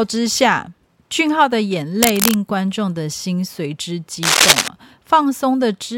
织下。俊浩的眼泪令观众的心随之激动啊，放松的肢